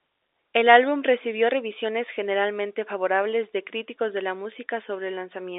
El álbum recibió revisiones generalmente favorables de críticos de la música sobre lanzamiento.